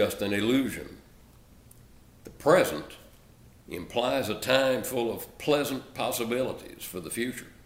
just an illusion. The present implies a time full of pleasant possibilities for the future,